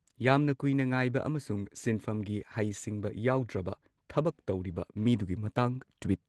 ꯌꯥꯝꯅ ꯀꯨꯏꯅ ꯉꯥꯏꯕ ꯑꯃꯁꯨꯡ ꯁꯤꯟꯐꯝꯒꯤ ꯍꯩꯁꯤꯡꯕ ꯌꯥꯎꯗ꯭ꯔꯕ ꯊꯕꯛ ꯇꯧꯔꯤꯕ ꯃꯤꯗꯨꯒꯤ ꯃꯇꯥꯡ ꯇ꯭ꯋꯤꯠ